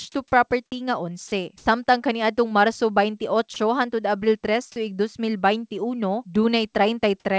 to property nga 11 samtang kaniadtong Marso 28 hantud Abril 3 2021 dunay 33